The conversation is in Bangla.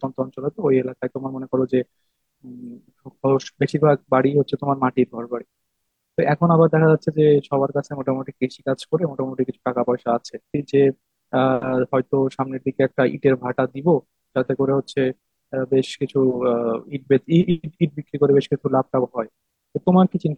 প্রত্যন্ত অঞ্চলে তো ওই এলাকায় তোমার মনে করো যে উম, খরচ- বেশিরভাগ বাড়ি হচ্ছে তোমার মাটির ঘর বাড়ি তো এখন আবার দেখা যাচ্ছে যে সবার কাছে মোটামুটি কৃষি কাজ করে মোটামুটি কিছু টাকা পয়সা আছে যে আহ হয়তো সামনের দিকে একটা ইটের ভাটা দিব যাতে করে হচ্ছে আহ, বেশ কিছু আহ ইট বেচ- ই- ইট ইট বিক্রি করে বেশ কিছু লাভ টাভ হয় তো তোমার কি চিন্তা